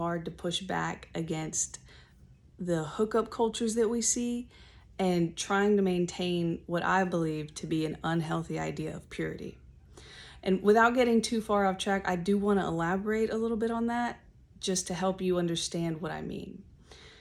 hard to push back against the hookup cultures that we see and trying to maintain what I believe to be an unhealthy idea of purity. And without getting too far off track, I do want to elaborate a little bit on that just to help you understand what I mean.